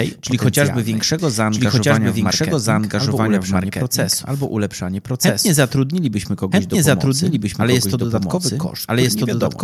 tej potencjalnej, czyli chociażby większego zaangażowania w marketing albo ulepszanie procesów. Chętnie zatrudnilibyśmy kogoś do pomocy, ale jest to dodatkowy koszt, który nie wiadomo,